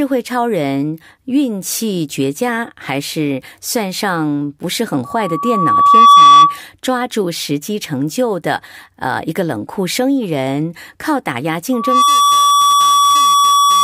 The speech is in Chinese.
慧超人、运气绝佳，还是算上不是很坏的电脑天才，抓住时机成就的？呃，一个冷酷生意人，靠打压竞争对手达到胜者通